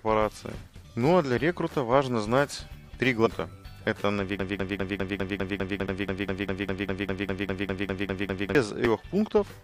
корпорации. Ну а для рекрута важно знать три главных пункта. Это навигация, Без этих трех пунктов